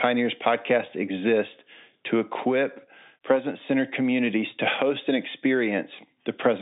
Pioneers podcast exists to equip presence centered communities to host and experience the presence